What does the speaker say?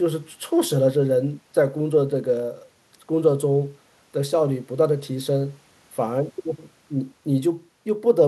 就是促使了这人在工作这个工作中的效率不断的提升，反而就你你就又不得